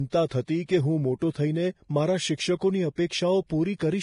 ચિંતા થતી કે હું મોટો થઈને મારા શિક્ષકોની અપેક્ષાઓ પૂરી કરી